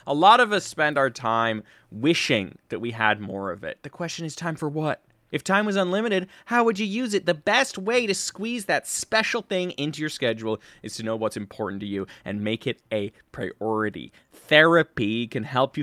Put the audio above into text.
A lot of us spend our time wishing that we had more of it. The question is time for what? If time was unlimited, how would you use it? The best way to squeeze that special thing into your schedule is to know what's important to you and make it a priority. Therapy can help you